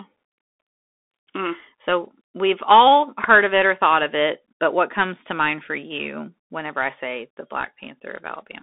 Mm. So, we've all heard of it or thought of it, but what comes to mind for you whenever I say the Black Panther of Alabama?